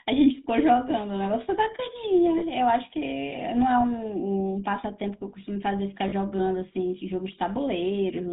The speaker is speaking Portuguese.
a gente ficou jogando. O negócio foi bacaninha. Eu acho que não é um, um passatempo que eu costumo fazer, ficar jogando, assim, de jogo de tabuleiro, jogo